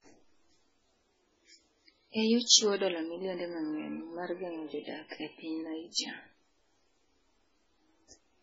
EU chiwo dola milionde mang'eny mar geng'o jodak e piny Niger